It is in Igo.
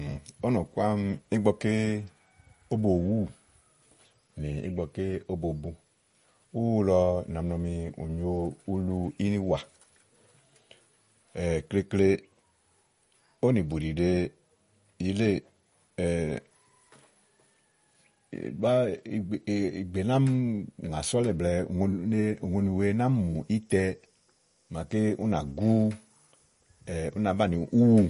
ówò nɔ̀ku ámi ígbɔké ówó bo wù úwù nì ígbɔké ówó bo bu úwu lɔ ɖàa ŋlɔ ni ù nyo ulu ínìwà, klekle ówò nìbùɖìɖe yìíléè ìgbè ná mi ŋà so ɔ́lɛ̀ blɛ̀ɛ ùŋonì wèe ná mi mù ítɛ màaké ú ná gú ú nàá bnìi úwù